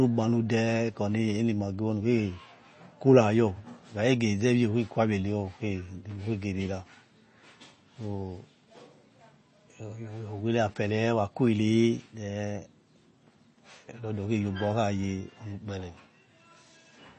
ugba nudeh khoni enumabo ukheh kurayor okhakhegezeweh ukhe quie aviri owor ukhegeh rerah so uwere aferieh waquwere then ordordar okheyei obi rokha yei ukpere